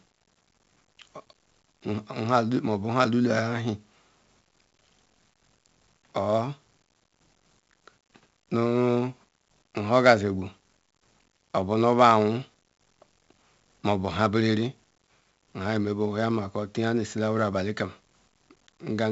moba nha luluachie nu haogazzqa moba na bu quwa moba nhaberere intes nuptmegen tiyamasie nu esilarau abdu kum ngam